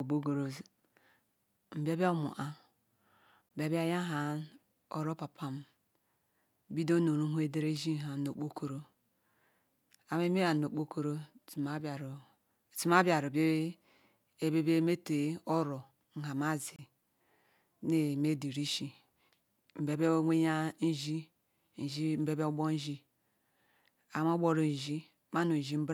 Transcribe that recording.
obikoro zie mbia bor mu ah mbia bia yaha oro papam bido nu ru edere ze no obokoro nhia me me ah nu obokoro suma biara ha bea mete oro nga mizi be me rishie mbia bor whahia idere zi mbia gbor izie ham mo gboru izie mamim iziem